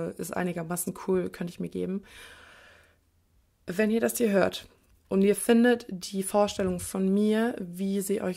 ist einigermaßen cool, könnte ich mir geben. Wenn ihr das hier hört und ihr findet die Vorstellung von mir, wie sie euch